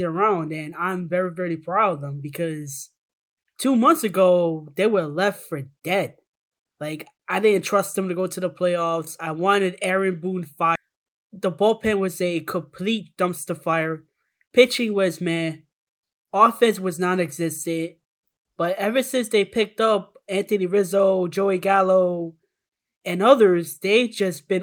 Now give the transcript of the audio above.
around, and I'm very, very proud of them because two months ago they were left for dead. Like I didn't trust them to go to the playoffs. I wanted Aaron Boone fired. The bullpen was a complete dumpster fire. Pitching was man. Offense was non-existent. But ever since they picked up Anthony Rizzo, Joey Gallo, and others, they've just been